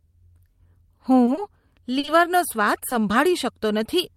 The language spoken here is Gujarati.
હું લીવરનો સ્વાદ સંભાળી શકતો નથી.